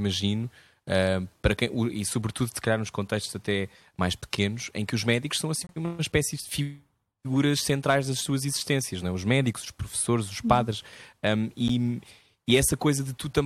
imagino, Uh, para quem, e sobretudo de criar nos contextos até mais pequenos, em que os médicos são assim uma espécie de figuras centrais das suas existências, não é? os médicos, os professores, os hum. padres, um, e, e, essa coisa de tu também